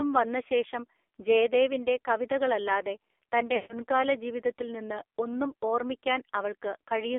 വന്നശേഷം, ജയദേവിൻ്റെ കവിതകളല്ലാതെ തൻ്റെ മുൻകാല ജീവിതത്തിൽ നിന്ന് ഒന്നും ഓർമ്മിക്കാൻ അവൾക്ക് കഴിയുന്നില്ല.